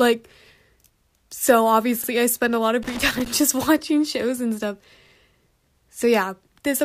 Like, so obviously, I spend a lot of free time just watching shows and stuff. So, yeah, this